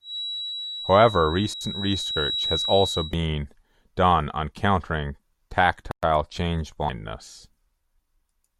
However, recent research has also been done on countering tactile change blindness.